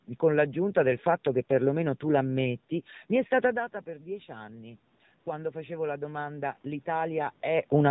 con l'aggiunta del fatto che perlomeno tu l'ammetti, mi è stata data per dieci anni quando facevo la domanda l'Italia è una